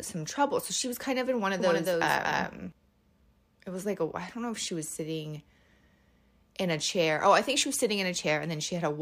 some trouble. So she was kind of in one of those. Um, it was like a I don't know if she was sitting in a chair. Oh, I think she was sitting in a chair, and then she had a